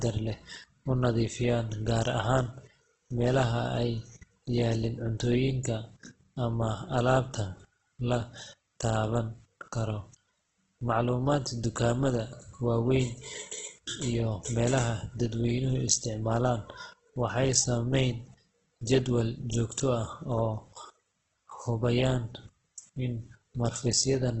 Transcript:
ah unadifiyaan gaar ahan, melaha ay yaliin cuntoyinka ama alabta latabankaro, maclumadka dukama waeeyn iyo melaha dadweynu isticmalan waxay sameyn jadwal jogto ah hubayan in marfisyada